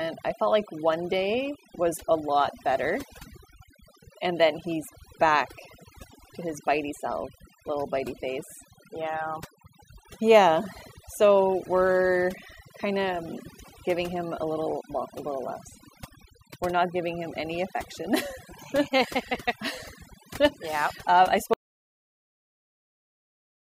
I felt like one day was a lot better. And then he's back to his bitey self, little bitey face. Yeah. Yeah. So we're kind of giving him a little, well, a little less. We're not giving him any affection. yeah. Uh, I spoke